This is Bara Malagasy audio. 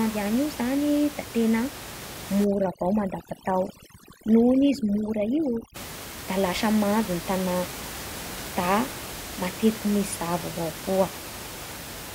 io zany da tena mora avao mandavatao. Noho izy mora iô da lasa mando ny tanà da matetiky misy zavo avao koa.